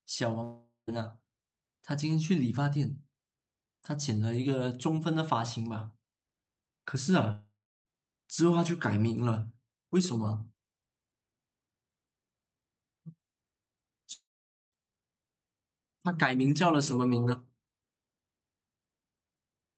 小王人啊，他今天去理发店，他剪了一个中分的发型吧，可是啊，之后他就改名了，为什么？最他改名叫了什么名呢？